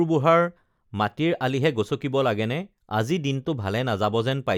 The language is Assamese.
বুঢ়াৰ মাটিৰ আলিহে গচকিব লাগেনে আজি দিনটো ভালে নাযাবা যেন